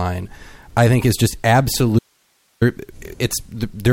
I think is just absolutely there. It's there's